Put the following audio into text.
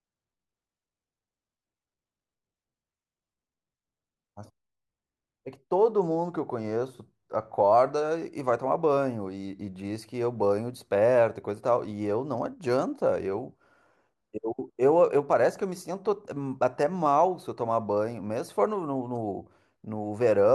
Mas É que todo mundo que eu conheço acorda e vai tomar banho e, e diz que eu banho desperta e coisa e tal. E eu não adianta, eu Eu, eu, eu parece que eu me sinto hum, até mal se eu tomar banho, mesmo se for no, no, no, no verão,